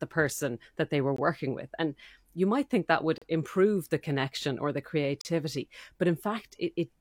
the person that they were working with. And you might think that would improve the connection or the creativity, but in fact, it, it